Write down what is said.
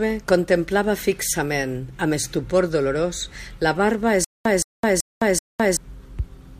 contemplava fixament, amb estupor dolorós, la barba